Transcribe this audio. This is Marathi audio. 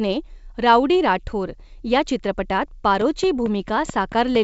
तिने राउडी राठोर या चित्रपटात पारोची भूमिका साकारलेली